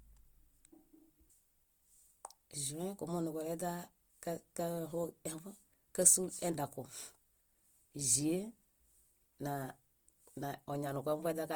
kumooġuleźaa ka- ka- kásul endaku. Ĵíe naa- na- oñanuġuombaġaŝias